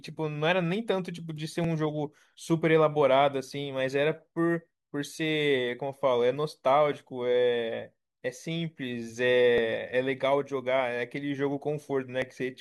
tipo, não era nem tanto tipo de ser um jogo super elaborado assim, mas era por por ser, como eu falo, é nostálgico, é é simples, é é legal de jogar, é aquele jogo conforto, né, que você